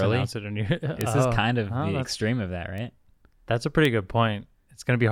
early? Announce it a year. this oh, is kind of oh, the extreme of that, right? That's a pretty good point. It's going to be